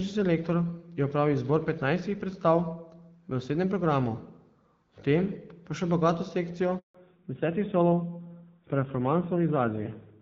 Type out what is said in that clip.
selektor je opravil izbor petnajstih predstav v osrednjem programu, ob tem pa še bogato sekcijo desetih solo performansov iz Azije.